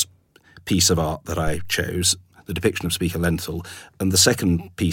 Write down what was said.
piece of art that I chose, the depiction of Speaker Lenthall, and the second piece